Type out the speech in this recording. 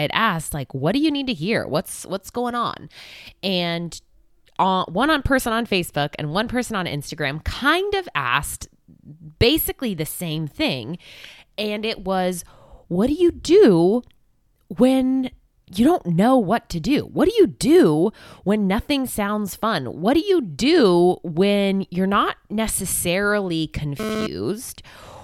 had asked like, what do you need to hear? What's what's going on? And on, uh, one on person on Facebook and one person on Instagram kind of asked basically the same thing and it was what do you do when you don't know what to do. What do you do when nothing sounds fun? What do you do when you're not necessarily confused